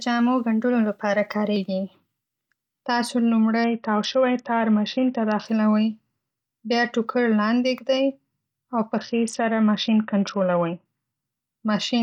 جامو ګنډلو لپاره کارېږي. تاسو لومړی تاو شوی تار ماشین ته داخلوئ. بیا ټوکر لاندې ایږدئ، او پښې سره ماشین کنټرولوئ. ماشین